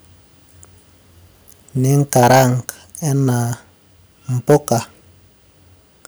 ninkaraank enaa impuka,